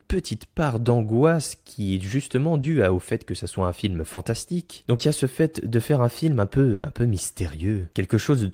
petite part d'angoisse qui est justement due au fait que ça soit un film fantastique. Donc il y a ce fait de faire un film un peu, un peu mystérieux, quelque chose de